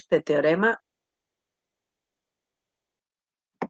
este teorema